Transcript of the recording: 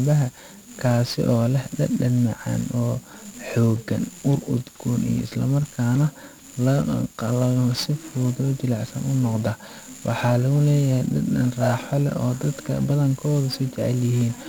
canbaha, kaas oo leh dhadhan macaan oo xooggan, ur udgoon, isla markaana marka la qalo si fudud jilicsan u noqda. Waxa uu leeyahay dhadhan raaxo leh oo dadka badankoodu ay jecel yihiin,